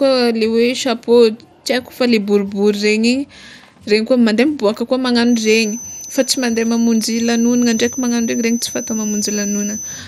koa le hoe chapeau tsy aiko fa le bôribôry regny igny regny koa mande miboaka koa magnagno regny fa tsy mande mamonjy lagnonana ndraiky magnagno regny regny tsy fatao mamonjy lagnognana,